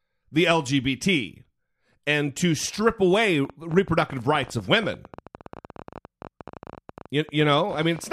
the LGBT and to strip away reproductive rights of women. You, you know, I mean, it's